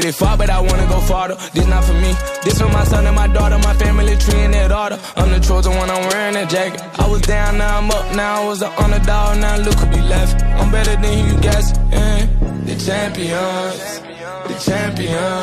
it far, but I wanna go farther. This not for me. This for my son and my daughter, my family tree in that order. I'm the chosen one, I'm wearing that jacket. I was down, now I'm up. Now I was the underdog, now look who be left. I'm better than you guess. Yeah. The champions, the champions.